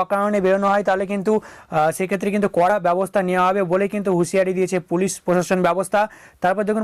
অকারণে বেরোনো হয় তাহলে কিন্তু সেক্ষেত্রে কিন্তু কড়া ব্যবস্থা নেওয়া হবে বলে কিন্তু হুঁশিয়ারি দিয়েছে পুলিশ প্রশাসন ব্যবস্থা তারপর দেখুন